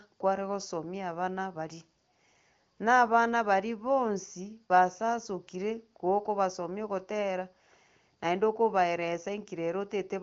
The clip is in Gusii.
kware gosomia abana baria, na abana baria bonsi basasokire kokobasomia ogotera naende okobaeresa nki rero otaete